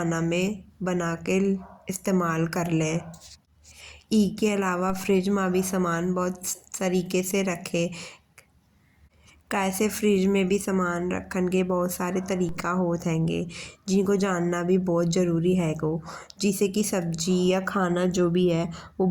खाना में बना के इस्तेमाल करले। इके अलावा फ्रिज मा भी सामान बहुत तरीके से रखे। कय से फ्रिज में भी सामान रखन के बहुत सारे तरीका होत हेंगे। जिको जान्ना भी बहुत जरुरी हेगो। जिसे कि सबजी या खाना जो भी है वो